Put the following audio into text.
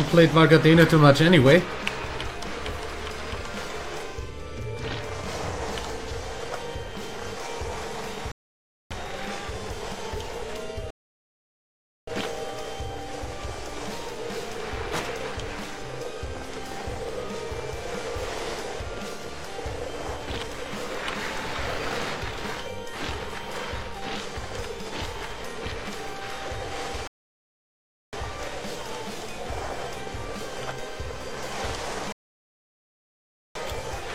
played Val Gardena too much anyway.